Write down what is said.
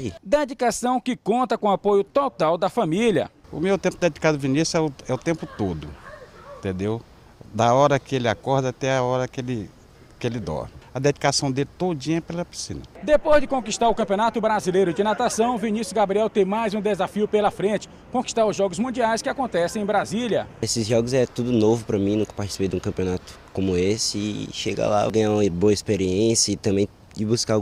aí. Dedicação que conta com o apoio total da família. O meu tempo dedicado ao Vinícius é o, é o tempo todo, entendeu? Da hora que ele acorda até a hora que ele, que ele dorme a dedicação dele todinha é pela piscina. Depois de conquistar o Campeonato Brasileiro de Natação, Vinícius Gabriel tem mais um desafio pela frente, conquistar os Jogos Mundiais que acontecem em Brasília. Esses jogos é tudo novo para mim, nunca participei de um campeonato como esse e chegar lá, ganhar uma boa experiência e também e buscar